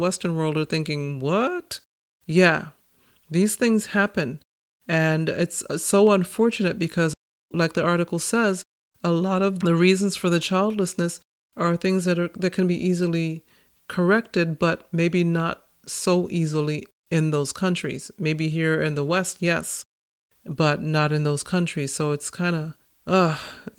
Western world are thinking, what? Yeah, these things happen. And it's uh, so unfortunate because, like the article says, a lot of the reasons for the childlessness are things that are that can be easily corrected, but maybe not so easily in those countries. Maybe here in the West, yes, but not in those countries. So it's kind of, uh,